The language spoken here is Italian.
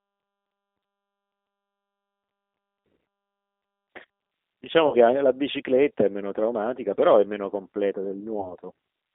Sì. Diciamo che anche la bicicletta è meno traumatica, però è meno completa del nuoto.